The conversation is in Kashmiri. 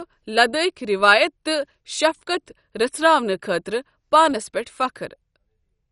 لدٲخۍ ریوایت تہٕ سفقت رژھراونہٕ خٲطرٕ پانس پیٹھ فخر ۔